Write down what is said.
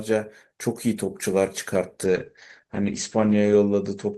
çok iyi topçular çıkarttı. Hani İspanya'ya yolladığı